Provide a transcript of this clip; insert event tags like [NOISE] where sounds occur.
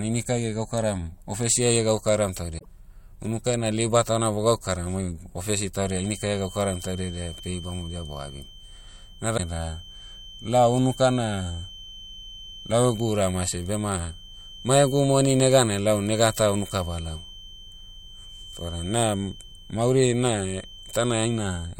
inikai [HESITATION] gaukaram, ofesi'ai [HESITATION] gaukaram taudia. Unukai na labour tana bo'gaukaram oi ofesi taudia inikai [HESITATION] gaukaram taudia edia pei bamodia bo'abim. Na da, lao unuka na, lau egu uramase bema, mai egu moni neganai lau nega ta unuka ba'laom. Oda na mauri na itana heina